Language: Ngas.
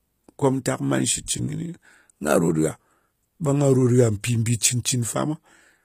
komtak man shitcɨn kɨni. Na rot gah, ɓe nga ròt gha mpì mbì cɨn cɨn fa mwa.